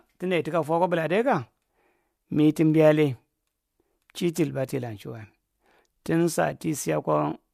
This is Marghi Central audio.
tinda ittikka fwa akwa buladeka mi tum biyaale mchi chiliba chila nchuhwa tin- saa ti siynakwa